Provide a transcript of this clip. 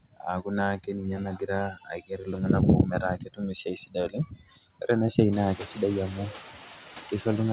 naake ninye nagira aiger iltungana kumook metaa ketum esiai sidai oleng ore ena siai naa kesidai amuu keisho iltunganak